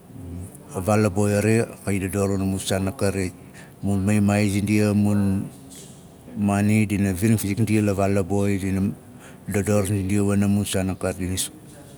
A vaal a boi xari xa i dador wana mun saan a kari. A mun maimaai zindia a mun maani dina viring fa wizik ndia la vaala boi ndinam dador zindia wana mun saan a kari dinam